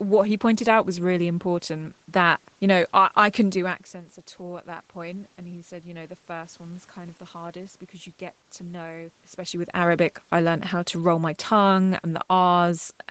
what he pointed out was really important that, you know, I, I couldn't do accents at all at that point. And he said, you know, the first one's kind of the hardest because you get to know, especially with Arabic, I learned how to roll my tongue and the R's